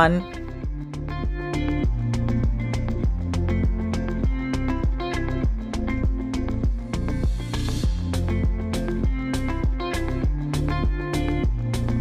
one.